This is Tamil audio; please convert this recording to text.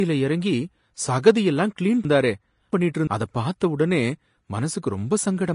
இறங்கி சகதி எல்லாம் கிளீன் பண்ணிட்டு இருந்தாரே, அத பார்த்த உடனே மனசுக்கு ரொம்ப சங்கடமா